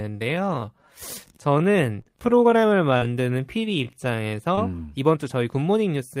주시는데요. 저는 프로그램을 만드는 PD 입장에서 음. 이번 주 저희 굿모닝 뉴스에서